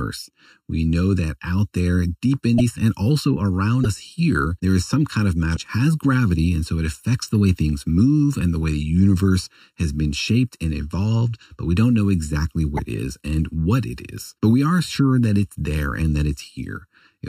We know that out there, deep in space, and also around us here, there is some kind of matter which has gravity, and so it affects the way things move and the way the universe has been shaped and evolved, but we don't know exactly where it is and what it is. But we are sure that it's there and that it's here. It